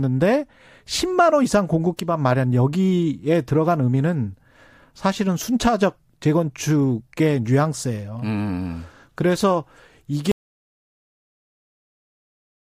지어졌는데 10만 원 이상 공급 기반 마련 여기에 들어간 의미는 사실은 순차적 재건축의 뉘앙스예요. 음, 음, 음. 그래서 이게